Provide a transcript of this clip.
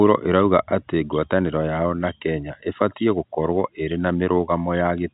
ĩraũga ati ngwatanĩro yao na Kenya ubatĩe gũkorwo urĩ na mirũgamo ya